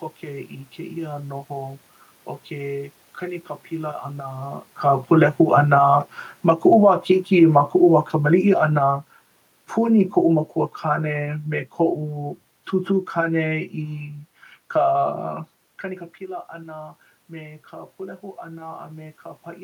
koke i kēia noho ʻo ke kanikapila ʻana ka pūlehu ʻana ma koʻu wā keiki ma koʻu wā kamaliʻi ʻana puni koʻu makuakāne me koʻu tūtū kāne i ka ka kanikapila ʻana me ka pulehu ʻana a me ka pāʻina